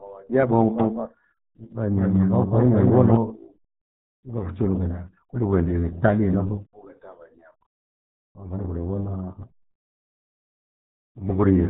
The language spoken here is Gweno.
wa wajabu hauvaa vanyama vaukwari maivona vakucholo ghedangha kule uhendie italie na vopho hata wanyama. Kwamfano kurevona mburiya,